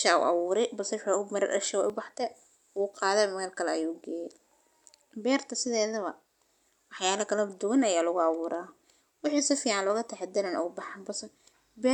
uu hada u rawo u mira dashe u qadhe mel kale ayu geye. Berta sidhedaba wax yala kala duwan aya lagu aburaa wixi si fican loga tahadaro uu baha